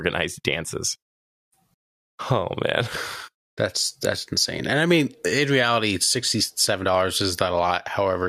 organize dances. Oh man. That's that's insane. And I mean, in reality, sixty seven dollars is not a lot. However,